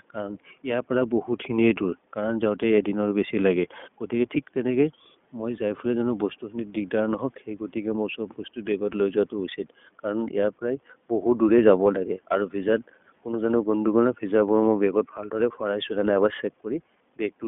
करन् य प्रए बहुत् हिनिये दुर्। करन् जौते ये दिनर् बेसि लगे, कोति के थिक् तेनेगे, मोइ जये फुले जनो बोस्तु, दिक्द न होक्। हेइ कोति के मोसो बोस्तु बेगत् लोजतो होसेत्, करन् य प्रए बहुत् दुरे जबो लगे, अरो विजत्। कुनो जने को गन्दु गुन, विजत् गुन, मोइ बेगत् फल्तरे, फरहे सोजन, अबस् सेख् परि। भेतु